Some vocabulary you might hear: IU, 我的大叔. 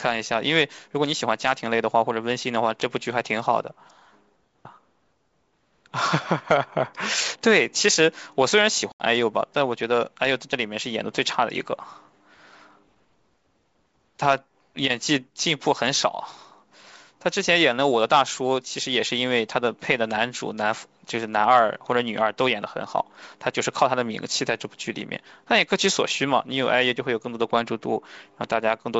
看一下，因为如果你喜欢家庭类的话，或者温馨的话，这部剧还挺好的。对，其实我虽然喜欢 IU 吧，但我觉得 IU 在这里面是演的最差的一个，他演技进步很少。他之前演了《我的大叔》，其实也是因为他的配的男主男就是男二或者女二都演得很好，他就是靠他的名气在这部剧里面。但也各取所需嘛，你有 IU 就会有更多的关注度，然后大家更多